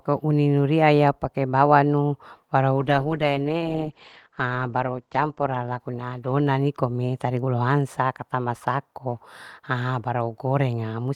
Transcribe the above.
pake uni nuriaya. pake bawanu para huda. huda ya ne'e ha baru au campura lakuna dona nikome tarigu lohansa kapa masako ha baru au goreng'a musti